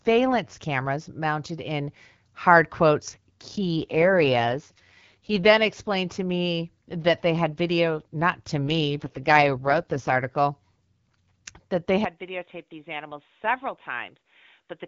surveillance cameras mounted in hard quotes, key areas. He then explained to me that they had video, not to me, but the guy who wrote this article, that they had videotaped these animals several times, but the